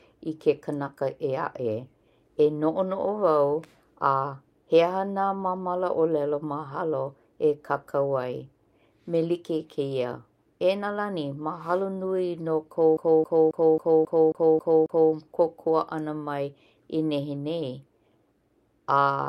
i ke kanaka eaʻe e noʻonoʻo wau a "He aha nā māmala ʻōlelo mahalo e kākau ai?" Me like kēia, "E Nalani, mahalo nui no kou kōkua ʻana mai i nehinei". A